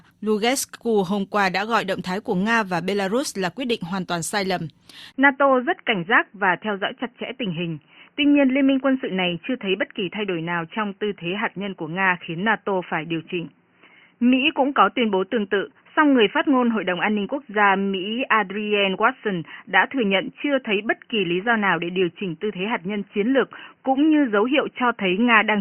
Lugescu hôm qua đã gọi động thái của Nga và Belarus là quyết định hoàn toàn sai lầm. NATO rất cảnh giác và theo dõi chặt chẽ tình hình. Tuy nhiên, liên minh quân sự này chưa thấy bất kỳ thay đổi nào trong tư thế hạt nhân của Nga khiến NATO phải điều chỉnh. Mỹ cũng có tuyên bố tương tự, song người phát ngôn Hội đồng An ninh Quốc gia Mỹ Adrienne Watson đã thừa nhận chưa thấy bất kỳ lý do nào để điều chỉnh tư thế hạt nhân chiến lược cũng như dấu hiệu cho thấy Nga đang